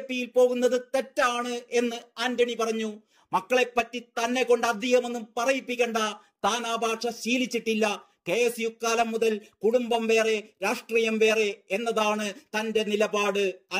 പിയിൽ പോകുന്നത് തെറ്റാണ് എന്ന് ആന്റണി പറഞ്ഞു മക്കളെ പറ്റി തന്നെ കൊണ്ട് അധികമൊന്നും പറയിപ്പിക്കണ്ട താൻ ആ ഭാഷ ശീലിച്ചിട്ടില്ല കെ എസ് യു കാലം മുതൽ കുടുംബം വേറെ രാഷ്ട്രീയം വേറെ എന്നതാണ് തന്റെ നിലപാട്